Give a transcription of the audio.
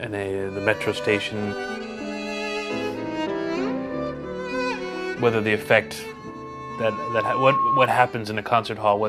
in a the metro station. Whether the effect that that what what happens in a concert hall,